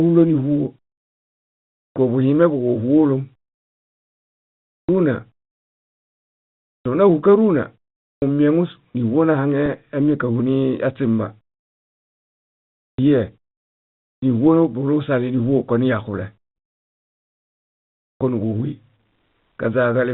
Káhuloniĥuo, bukobuhimeḃuġo ĥúolom. Káruna, yatuon náhukaruna memumieŋu níĥuo nahaŋemiẽ káhuy niyaśimba. Yahie óoniĥuo bulusale níĥuo koniyaxule mókonuġuhuy kaźaġale